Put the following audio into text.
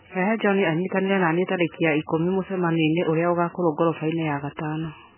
rehe john anyitanĩre naniĩ tarĩki ya ikũmi mũcemanio-inĩ ũrĩa ũgakorwo ngoroba-inĩ ya gatano